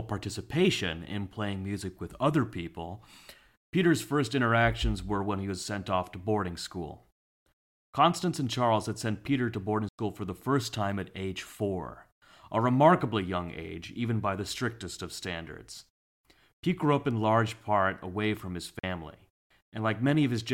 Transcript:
participation in playing music with other people, Peter's first interactions were when he was sent off to boarding school. Constance and Charles had sent Peter to boarding school for the first time at age four a remarkably young age, even by the strictest of standards. Pete grew up in large part away from his family, and like many of his